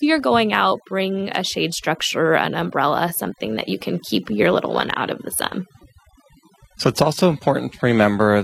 you're going out, bring a shade structure, an umbrella, something that you can keep your little one out of the sun. So it's also important to remember